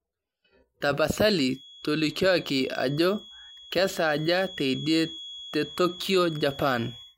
tapasali tolikioki ajo kesaaja teidie te tokyo japan